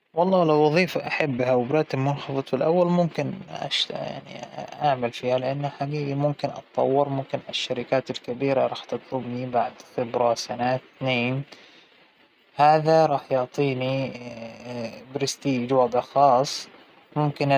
الحياة إلها متطلباتها، وخلينى أحكى نصيحة قديمة، حب ما تعمل حتى تعمل ما تحب، أعتقد إنى لو انا عندى شى دخل ثابت